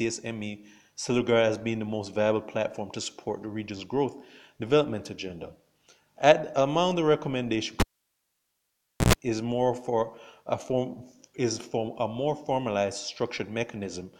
CSME Siligar as being the most viable platform to support the region's growth development agenda. At, among the recommendations is more for a form is for a more formalized structured mechanism